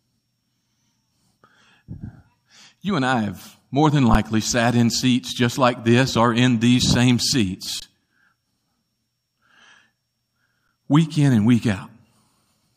You and I have more than likely sat in seats just like this or in these same seats week in and week out,